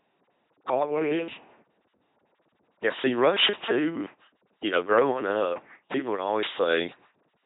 call it what it is. Yeah, see, Russia too, you know, growing up, people would always say,